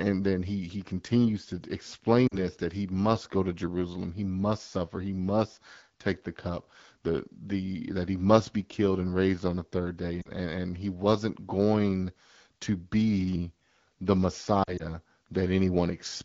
and, then he, he continues to explain this that he must go to Jerusalem, he must suffer, he must take the cup. The, the that he must be killed and raised on the third day and, and, and he wasn't going to be the Messiah that anyone